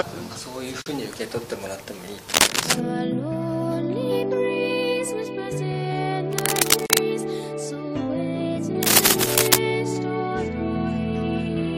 ふうに受け取ってもらってもいいってことです